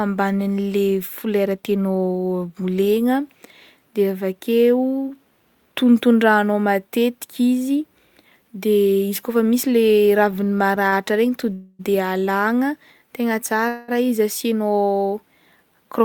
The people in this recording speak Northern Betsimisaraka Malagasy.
ambanin'le folera tianao ambolegna de avakeo tonontondrahanao matetiky izy de izy kaofa misy le ravigny maratra regny to de alagna tegna tsara izy asianao